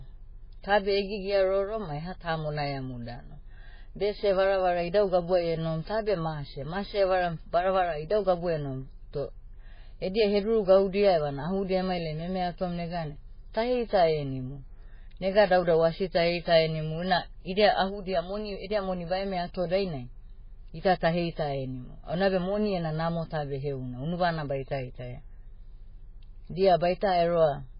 Ta beh egigia rorom ma eha tamonaiamu danu. Bese varavara idau gabuai enohom tabe mase. Mase evaram, varavara idau gabu enohom, toh, edia heduru gaudia evana ahudia emailaim eme atom neganai, ta heita henimu. Nega daudau asi taheita henim una, idia ahudia monio- edia moni baeme ato dainai, ita taheita henimu. A onabe moni ena namo ta beh heuna unu bana baita itaia. Dia baita eroa,